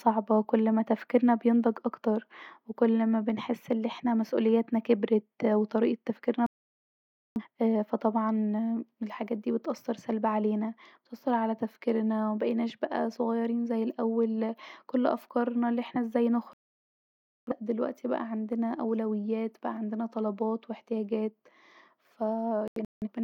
صعبه وكل ما تفكيرنا بيكبر اكتر وكل ما بنحس أن احنا مسؤلياتتا كبرت وطريقه تفكيرها ف طبعا الحاجات دي بتأثر سلب علينا وبتاثر علي تفكيرنا مابقيناش بقي صغيرين زي الاول مل أفكارنا أن احنا ازاي نخرج لا بقينا دلوقتي عندنا أوليات بقي عندنا طلبات واحتياجات ف ربنا